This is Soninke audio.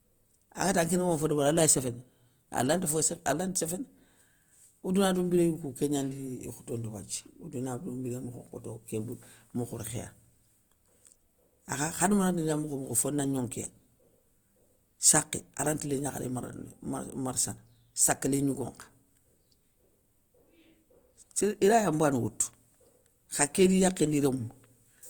Angata kén ngama fo débéri alay séféné, alanti fo séf, alanti séféné, odouna dou mbiréyou kou kégnandi, ikhotondi wathia odounadou mbiré mokho nkhoto ké bog mokhorékhéya. Akha khadama ngagna mokhomokho, fo ana gnonkéya, sakhé aranti lén gnakharé marana. mar marssana sakke lén gnigo kha. Séri iraya mbané woutou, kha ké di yakhé ndi rémou,